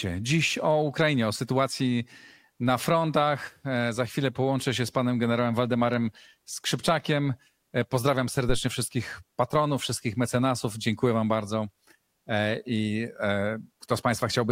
Dziś o Ukrainie, o sytuacji na frontach. E, za chwilę połączę się z panem generałem Waldemarem Skrzypczakiem. E, pozdrawiam serdecznie wszystkich patronów, wszystkich mecenasów. Dziękuję wam bardzo. E, I kto z państwa chciałby